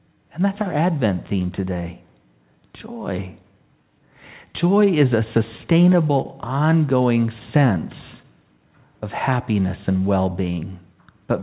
And that's our Advent theme today joy. Joy is a sustainable, ongoing sense of happiness and well being. But